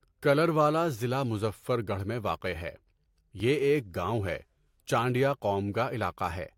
کلروالا ضلع مظفرگڑھ میں واقع ہے۔ یہ ایک گاؤں ہے، چانڈیہ قوم کا علاقہ ہے۔